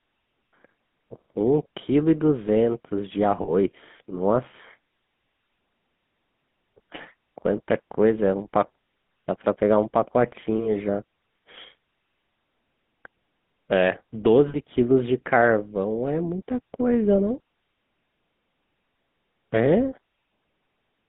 um quilo e 200 de arroz. Nossa, quanta coisa, é um pa- dá pra pegar um pacotinho já. É, 12 quilos de carvão é muita coisa, não? É?